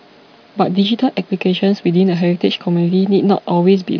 but digital applications within the heritage community need not always be